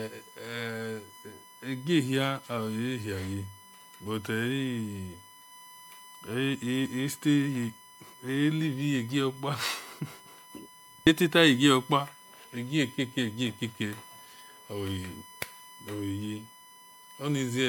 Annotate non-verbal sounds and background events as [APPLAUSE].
age hi oahiya but eii [HESITATION] but eii stay alive gagiokpa [LAUGHS] atita agiopa agiakake agiakake o oaya onze